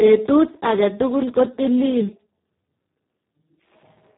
Betut aketukul kotililil